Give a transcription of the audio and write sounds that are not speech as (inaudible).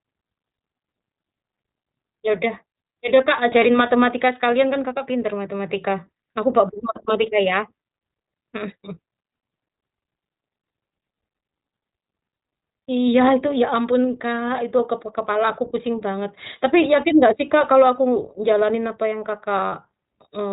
Ya udah. Ya udah, Kak, ajarin matematika sekalian kan kakak pinter matematika. Aku bawa matematika ya. (laughs) Iya itu ya ampun kak itu ke kepala aku pusing banget. Tapi yakin nggak sih kak kalau aku jalanin apa yang kakak eh,